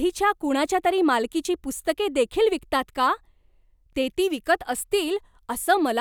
आधीच्या कुणाच्या तरी मालकीची पुस्तके देखील विकतात का? ते ती विकत असतील असं मला